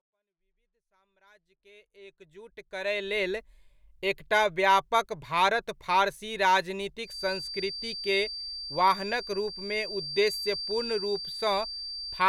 अपन विविध साम्राज्यकेँ एकजुट करय लेल, एकटा व्यापक भारत फारसी राजनीतिक संस्कृति के वाहनक रूपमे उद्देश्यपूर्ण रूपसँ